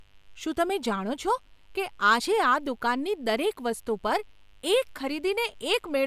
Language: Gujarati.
શું તમે જાણો છો કે આજે આ દુકાનની દરેક વસ્તુ પર એક ખરીદીને એક